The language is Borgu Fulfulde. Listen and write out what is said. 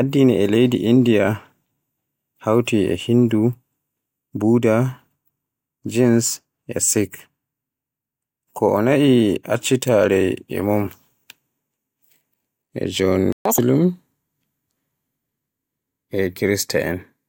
anndinataa e leydi Indiya hawti e Hindu, Buda, Jainis, e Sikh. Ko o na'i accitaare e mon, e jooni Muslim e Kirista'en.